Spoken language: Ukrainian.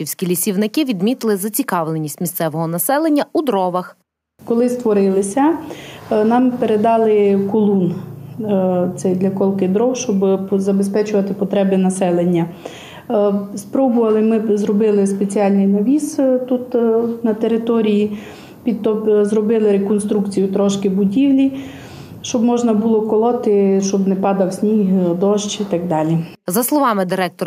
лісівники відмітили зацікавленість місцевого населення у дровах. Коли створилися, е, нам передали колун. Е, цей для колки дров, щоб забезпечувати потреби населення. Е, спробували, ми зробили спеціальний навіс е, тут на території, тобто, зробили реконструкцію трошки будівлі щоб можна було колоти, щоб не падав сніг, дощ і так далі. За словами директора